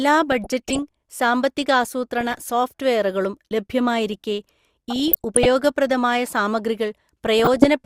എല്ലാ ബഡ്ജറ്റിംഗ്, സാമ്പത്തികാസൂത്രണ സോഫ്‌റ്റ്‌വെയറുകളും ലഭ്യമായിരിക്കെ, ഈ ഉപയോഗപ്രദമായ സാമഗ്രികള്‍